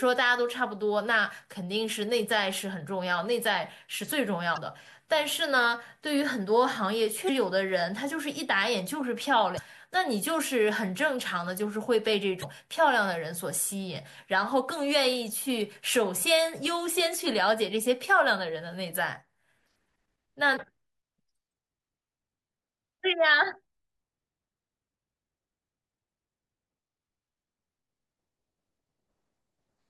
说大家都差不多，那肯定是内在是很重要，内在是最重要的。但是呢，对于很多行业，确实有的人他就是一打眼就是漂那你就是很正常的，就是会被这种漂亮的人所吸引，然后更愿意去首先优先去了解这些漂亮的人的内在。那对呀。